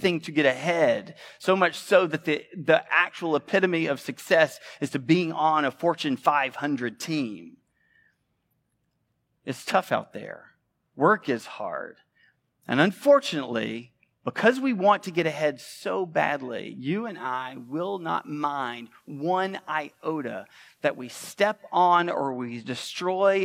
to get ahead, so much so that the, the actual epitome of success is to being on a Fortune 500 team. It's tough out there, work is hard. And unfortunately, because we want to get ahead so badly, you and I will not mind one iota that we step on or we destroy